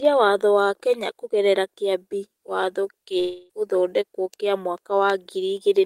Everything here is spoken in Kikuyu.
Watho wa Kenya kũgerera Kĩambi Watho gĩa gũthondekwo kĩa mwaka wa ngiri igĩrĩ